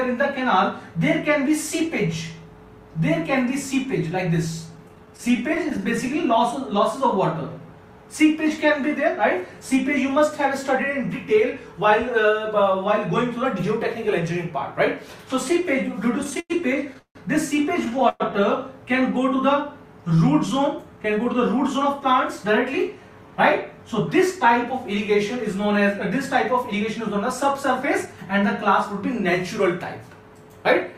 in the canal there can be seepage there can be seepage like this Seepage is basically loss, losses of water. Seepage can be there, right? Seepage you must have studied in detail while uh, uh, while going through the geotechnical engineering part, right? So seepage, due to seepage, this seepage water can go to the root zone, can go to the root zone of plants directly, right? So this type of irrigation is known as, uh, this type of irrigation is known as subsurface and the class would be natural type, right?